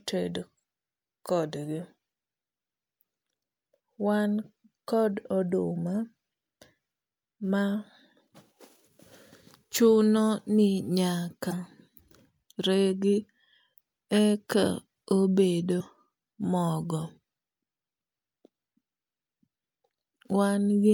oted kodgi. Wan kod oduma ma chuno ni nyaka regi eka obedo mogo. Wan gi